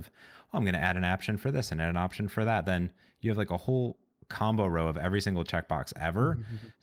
oh, i'm going to add an option for this and add an option for that then you have like a whole combo row of every single checkbox ever mm-hmm.